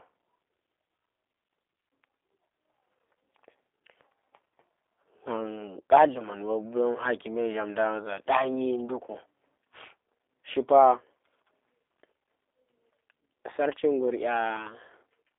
Ngan ƙa lummang ba don kha kume zham ndagn za da ngi duku. Shipa sarchi ngur kya